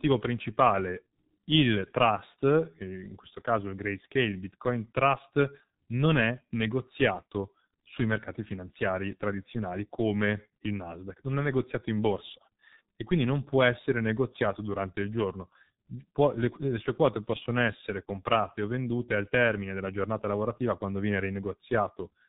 motivo principale il trust, in questo caso il grayscale Bitcoin Trust, non è negoziato sui mercati finanziari tradizionali come il Nasdaq, non è negoziato in borsa e quindi non può essere negoziato durante il giorno. Può, le, le, sue quote possono essere comprate o vendute al termine della giornata lavorativa quando viene rinegoziato